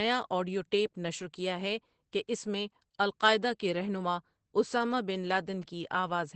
نیا audio tape نشر کیا ہے کہ اس میں القاعدہ کے رہنما اسامہ بن لادن کی آواز